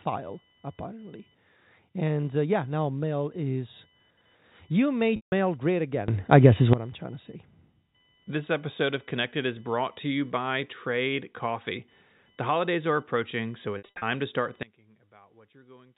file apparently, and uh, yeah, now mail is. You made mail great again, I guess is what I'm trying to say. This episode of Connected is brought to you by Trade Coffee. The holidays are approaching, so it's time to start thinking about what you're going